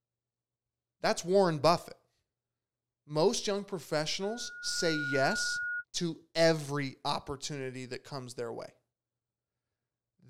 That's Warren Buffett. Most young professionals say yes to every opportunity that comes their way.